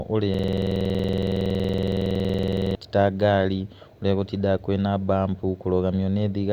ũrĩa ti ta ngari ũrĩa gũtindaga kwĩna mbambu kũrũgamio nĩ